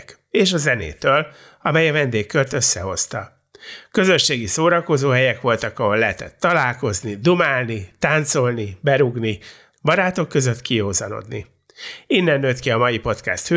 és a zenétől, amely a vendégkört összehozta. Közösségi szórakozó helyek voltak, ahol lehetett találkozni, dumálni, táncolni, berugni, barátok között kiózanodni. Innen nőtt ki a mai podcast